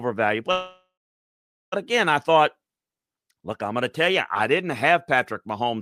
overvalued. But again, I thought Look, I'm going to tell you, I didn't have Patrick Mahomes